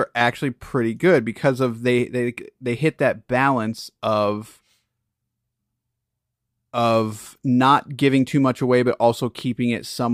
are actually pretty good because of they they they hit that balance of of not giving too much away but also keeping it